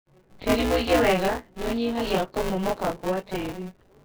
Tĩri mũige wega nĩũnyihagia kũmomoka gwa tĩri.